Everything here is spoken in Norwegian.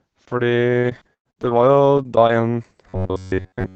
Fordi det var jo da, en holdt på si, en